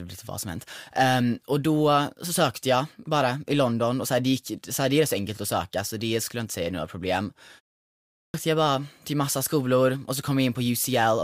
riktigt vad som hänt. Um, och då så sökte jag bara i London och så här, det, gick, så här, det är så enkelt att söka så det skulle jag inte säga är några problem. sökte jag bara till massa skolor och så kom jag in på UCL